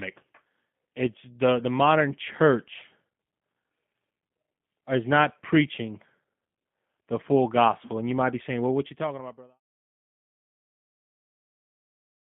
it's the the modern church is not preaching the full gospel. And you might be saying, well, what you talking about, brother Isaac? I hear them quote scriptures and